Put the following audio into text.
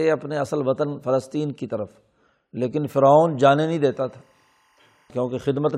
تھے اپنے اصل وطن فلسطین کی طرف لیکن فرعون جانے نہیں دیتا تھا کیونکہ خدمت